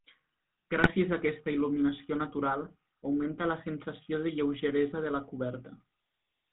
Gràcies a aquesta il·luminació natural, augmenta la sensació de lleugeresa de la coberta.